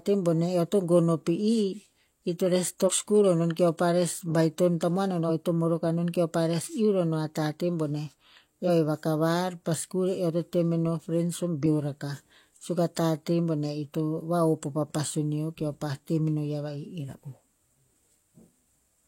boneh eo to gon o pe i, ito res tok skur o non keo pa res baiton tamuan o no o ito morok a non keo pa res iu ro no a tate boneh. E he vakavar pa skur eo to te meno o frens o beor akah. Suk a tate boneh ito vahop o pa pasun neo keo pah te meno yiah va'ih ira'u.